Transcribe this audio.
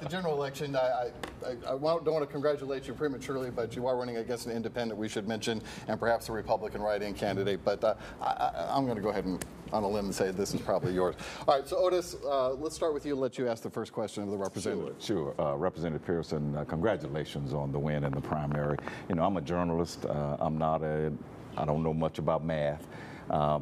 the general election. I, I, I don't want to congratulate you prematurely, but you are running against an independent, we should mention, and perhaps a Republican write-in candidate. But uh, I, I'm going to go ahead and on a limb and say this is probably yours. All right, so Otis, uh, let's start with you and let you ask the first question of the representative. Sure, sure. Uh, Representative Pearson, uh, congratulations on the win in the primary. You know, I'm a journalist. Uh, I'm not a, I don't know much about math. Uh,